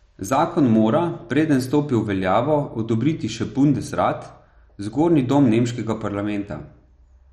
Zakon mora, preden stopi v veljavo, odobriti še bundesrat, zgornji dom nemškega parlamenta.